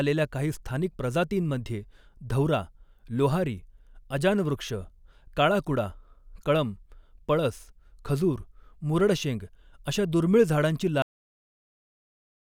आलेल्या काही स्थानिक प्रजातींमध्ये, धौरा, लोहारी, अजानवृक्ष, काळा कुडा, कळम, पळस, खजूर, मुरडशेंग अशा दुर्मिळ झाडांची